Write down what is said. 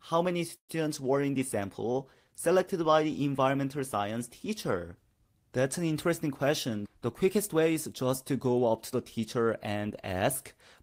How many students were in the sample selected by the environmental science teacher? That's an interesting question. The quickest way is just to go up to the teacher and ask.